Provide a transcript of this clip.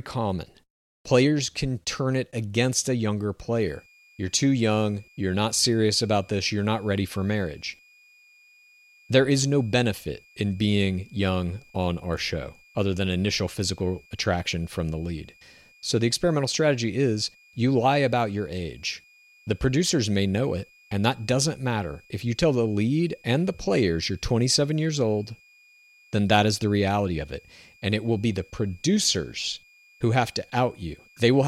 common. Players can turn it against a younger player. You're too young, you're not serious about this, you're not ready for marriage. There is no benefit in being young on our show other than initial physical attraction from the lead. So the experimental strategy is you lie about your age. The producers may know it, and that doesn't matter. If you tell the lead and the players you're 27 years old, then that is the reality of it. And it will be the producers who have to out you. They will